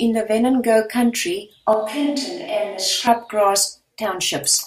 in Venango County, are Clinton and Scrubgrass townships.